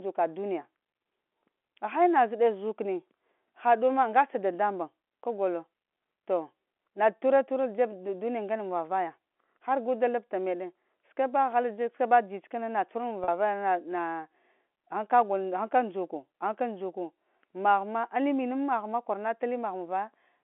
ndzuka duniya, ha ha ina zəɗe zukeni haɗu ma aŋ gasa dadamuŋ ka gəlo, to na ture-turəl duniya dzeb duniya ŋgane mun va vaya har gu da labta meɗe səkeba hala dza hala dzida kana na cuhura muŋ va vaya na, na? Gha ka gol? Ha ka ndzuka magh ali minaŋ magh ma kwara nafal